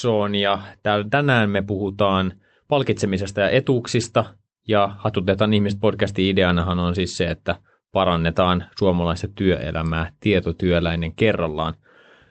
ja täällä tänään me puhutaan palkitsemisesta ja etuuksista ja Hatutehtaan ihmiset podcastin ideanahan on siis se, että parannetaan suomalaista työelämää tietotyöläinen kerrallaan.